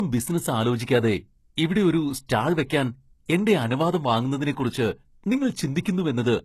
business ആലോചിക്കാതെ ഇവിടെ ഒരു സ്റ്റാൾ വെക്കാൻ എന്റെ അനുവാദം വാങ്ങുന്നതിനെക്കുറിച്ച് നിങ്ങൾ ചിന്തിക്കുന്നുവെന്നത്